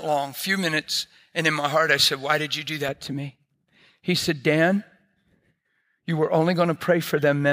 long, few minutes. And in my heart, I said, Why did you do that to me? He said, Dan, you were only going to pray for them